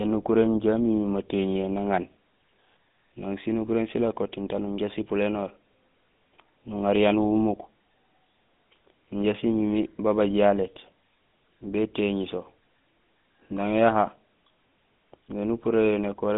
Ēnukuréén injé mumuur matéñiyé nang aan; nang sinukuréén silako tiin tanuur inja sipulénoor nuŋar yanuur umuk inja simimi babaj ya lét bétéñi so nang éyaha néni upuréén yo nékoré